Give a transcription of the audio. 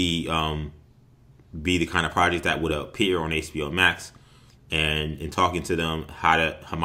be um, be the kind of project that would appear on hbo max and in talking to them, Hada,